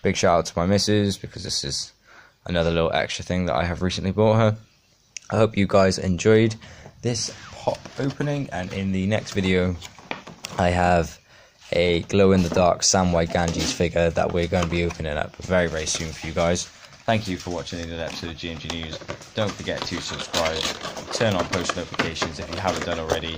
Big shout out to my missus because this is another little extra thing that I have recently bought her. I hope you guys enjoyed this pop opening, and in the next video, I have a glow in the dark Samwise Gamgee figure that we're going to be opening up very, very soon for you guys. Thank you for watching another episode of GMG News. Don't forget to subscribe, turn on post notifications if you haven't done already,